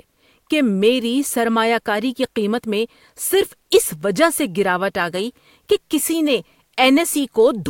کہ میری سرمایہ کاری کی قیمت میں صرف اس وجہ سے گراوٹ آ گئی کہ کسی نے این ایس ای کو